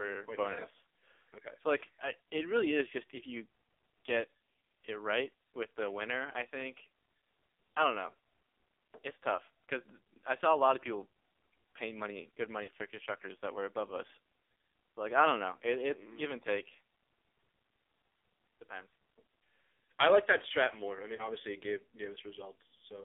for bonus. Okay. So like I, it really is just if you get it right with the winner, I think. I don't know. It's tough because I saw a lot of people paying money, good money for constructors that were above us. So like I don't know. It, it's mm. give and take. Depends. I like that strat more. I mean, obviously, it gave gave us results. So